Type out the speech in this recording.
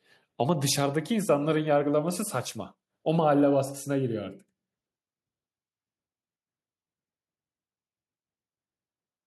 Ama dışarıdaki insanların yargılaması saçma. O mahalle baskısına giriyor artık.